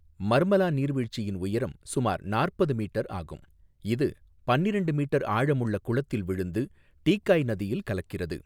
மர்மலா நீர்வீழ்ச்சியின் உயரம் சுமார் நாற்பது மீட்டர் ஆகும், இது பன்னிரெண்டு மீட்டர் ஆழமுள்ள குளத்தில் விழுந்து டீக்காய் நதியில் கலக்கிறது.